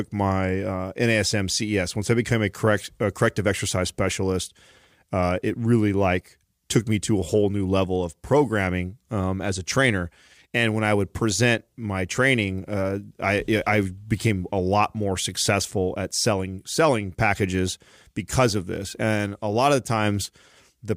my uh, NASM CES. Once I became a, correct, a corrective exercise specialist, uh, it really like took me to a whole new level of programming um, as a trainer. And when I would present my training, uh, I, I became a lot more successful at selling selling packages because of this. And a lot of the times, the